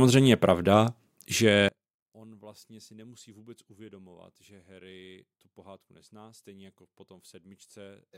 Samozřejmě je pravda, že on vlastně si nemusí vůbec uvědomovat, že Harry tu pohádku nezná, stejně jako potom v sedmičce,